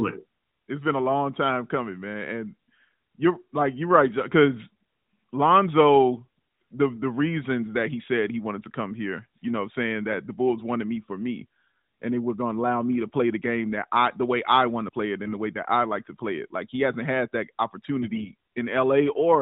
It's been a long time coming, man. And you're like you're right because Lonzo the the reasons that he said he wanted to come here, you know, saying that the Bulls wanted me for me and they were going to allow me to play the game that I the way I want to play it and the way that I like to play it. Like he hasn't had that opportunity in LA or